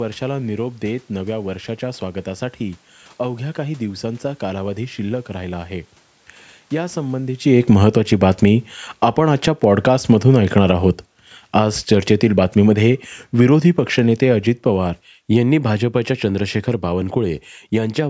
वर्षाला निरोप देत नव्या वर्षाच्या स्वागतासाठी अवघ्या काही दिवसांचा कालावधी शिल्लक राहिला आहे यासंबंधीची एक महत्त्वाची बातमी आपण आजच्या पॉडकास्टमधून ऐकणार आहोत आज चर्चेतील बातमीमध्ये विरोधी पक्षनेते अजित पवार यांनी भाजपच्या चंद्रशेखर बावनकुळे यांच्या